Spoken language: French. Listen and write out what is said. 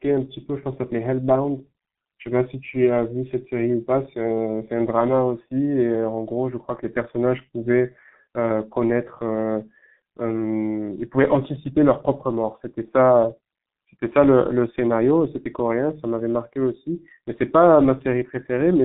un petit peu. Je pense que ça s'appelait Hellbound. Je sais pas si tu as vu cette série ou pas. C'est un, c'est un drama aussi. Et euh, en gros, je crois que les personnages pouvaient euh, connaître, euh, euh, ils pouvaient anticiper leur propre mort. C'était ça, c'était ça le, le scénario. et C'était coréen. Ça m'avait marqué aussi. Mais c'est pas ma série préférée. Mes